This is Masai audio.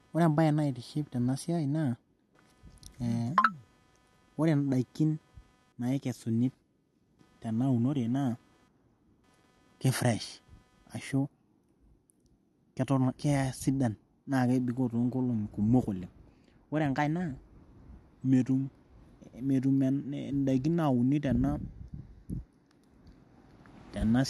ore embaye naitiship tena siai naa ee ore indaikin naikesuni tena unore naa kifresh ashu keasidan naa kebikoo toonkolong'i kumok oleng ore enkay naa metum indaikin nauni tena